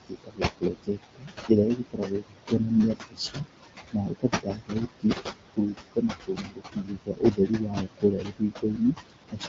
ĩgĩtagwo projector ĩrĩa ĩgĩkoragwo ĩgĩkĩonania mbica na ĩkaruta thauti kũrĩngana na kũmũrĩkithio gwa ũtheri wayo kũrĩa rũthingũ-inĩ. Nacio